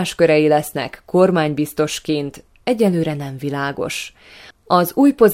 hatáskörei lesznek kormánybiztosként, egyelőre nem világos. Az új